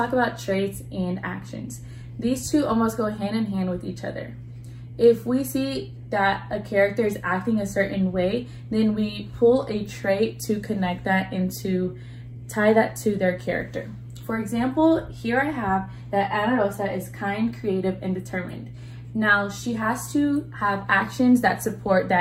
talk about traits and actions. These two almost go hand in hand with each other. If we see that a character is acting a certain way, then we pull a trait to connect that into, tie that to their character. For example, here I have that Ana Rosa is kind, creative, and determined. Now, she has to have actions that support that